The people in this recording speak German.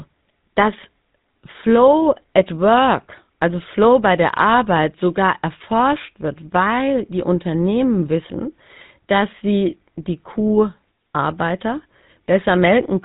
dass Flow at Work also Flow bei der Arbeit sogar erforscht wird, weil die Unternehmen wissen, dass sie die Kuharbeiter besser melken